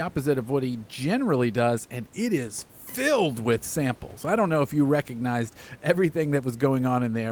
opposite of what he generally does, and it is filled with samples. I don't know if you recognized everything that was going on in there,